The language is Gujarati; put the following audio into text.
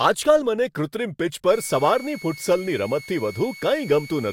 આજકાલ મને કૃત્રિમ પિચ પર સવારની ફુટસલની રમતથી વધુ કંઈ ગમતું